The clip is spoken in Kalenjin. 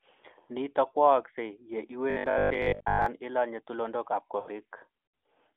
Nitok kwa aksei ye iwendatee ana ilanyee tulundok ab korik.